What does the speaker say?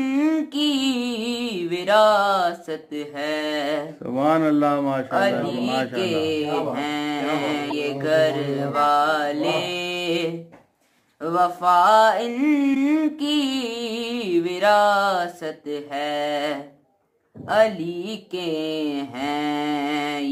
इनकी विरासत है सुबह अल्लाह माशाल्लाह के हैं ये घर वाले वफा इनकी विरासत है अली के हैं